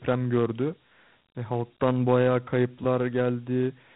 deprem gördü. E, halktan bayağı kayıplar geldi.